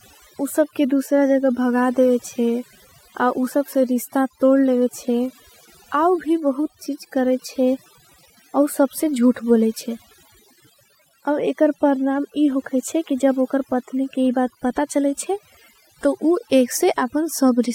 उससे दूसरा जगा भगा। देवेचे उससे रिस्ता तोड़ लेवेचे आव भी बहुत चीज। करेचे और सबसे जूठ बोलेचे आव एकर परनाम इह। होकेचे कि जब उकर पतनी की बात पता चलेचे। तो उ एक से आपन सब